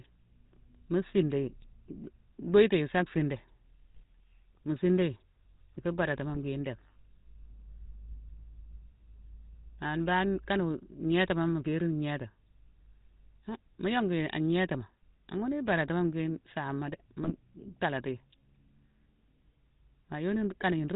yi, mu sinda yi, duiyetiyi, sa sinda. Mu sinda yi, ifu badatimo ngwi ndéme. Ane mbane kanowe, ngnétima mu férine ngnétima, han mu yongu yi an ngnétima, ghune i badatimo ngwi-sama dé, mu- talati yi. Ma yoni kanéye, nru